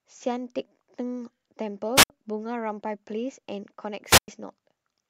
Sian Teck Tng Temple Bunga Rampai Place and Connexis North